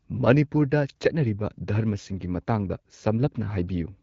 ꯃꯅꯤꯄꯨꯔꯗ ꯆꯠꯅꯔꯤꯕ ꯙꯔꯃꯁꯤꯡꯒꯤ ꯃꯇꯥꯡꯗ ꯁꯝꯂꯞꯅ ꯍꯥꯏꯕꯤꯌꯨ